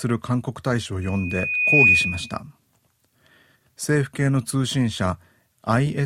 する韓国大使を呼んで抗議しました政府系の通信社